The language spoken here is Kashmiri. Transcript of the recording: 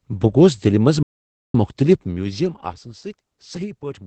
بہٕ گوس دلہ منز مختلف میوزیم آسنہٕ سٕتۍ سہی پٲٹھۍ